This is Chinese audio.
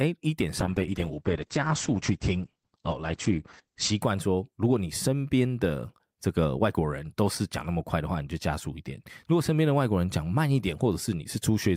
哎，一点三倍、一点五倍的加速去听哦，来去习惯说，如果你身边的。这个外国人都是讲那么快的话，你就加速一点。如果身边的外国人讲慢一点，或者是你是初学